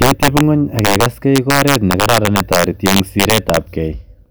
Ketepinguny akekasgei ko oret ne kararan ne toreti ing siret ap kei.